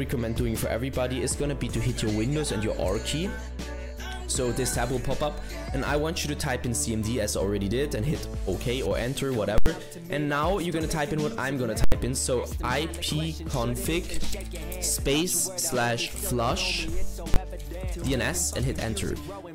recommend doing for everybody is gonna be to hit your Windows and your R key so this tab will pop up and I want you to type in CMD as I already did and hit OK or enter, whatever. And now you're gonna type in what I'm gonna type in. So ipconfig space slash flush DNS and hit enter.